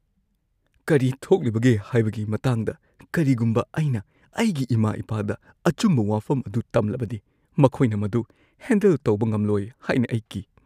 ꯀꯔꯤ ꯊꯣꯛꯂꯤꯕꯒꯦ ꯍꯥꯏꯕꯒꯤ ꯃꯇꯥꯡꯗ ꯀꯔꯤꯒꯨꯝꯕ ꯑꯩꯅ ꯑꯩꯒꯤ ꯏꯃꯥ-ꯏꯄꯥꯗ ꯑꯆꯨꯝꯕ ꯋꯥꯐꯝ ꯑꯗꯨ ꯇꯝꯂꯕꯗꯤ, ꯃꯈꯣꯏꯅ ꯃꯗꯨ ꯍꯦꯟꯗꯜ ꯇꯧꯕ ꯉꯝꯂꯣꯏ ꯍꯥꯏꯅ ꯑꯩ ꯀꯤ꯫